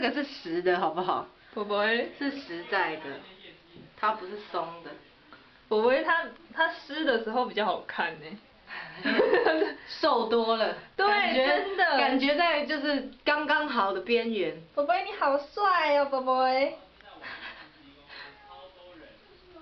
个是实的，好不好？啵啵是实在的，他不是松的。啵啵他他湿的时候比较好看呢。瘦多了，对，真的感觉在就是刚刚好的边缘。宝贝，你好帅哦宝贝。